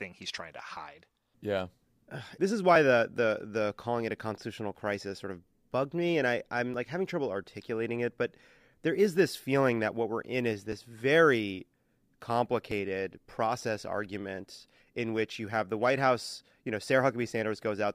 thing he's trying to hide. Yeah, this is why the the the calling it a constitutional crisis sort of bugged me, and I I'm like having trouble articulating it, but there is this feeling that what we're in is this very complicated process argument in which you have the White House, you know, Sarah Huckabee Sanders goes out